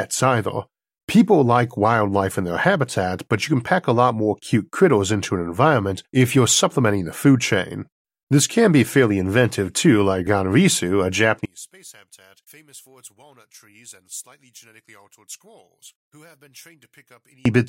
pets either. People like wildlife in their habitat, but you can pack a lot more cute critters into an environment if you're supplementing the food chain. This can be fairly inventive too, like Ganrisu, a Japanese space habitat famous for its walnut trees and slightly genetically altered squirrels, who have been trained to pick up any bits